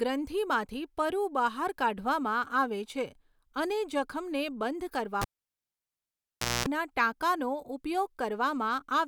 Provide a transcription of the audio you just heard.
ગ્રંથિમાંથી પરુ બહાર કાઢવામાં આવે છે અને જખમને બંધ કરવા નાના ટાંકાનો ઉપયોગ કરવામાં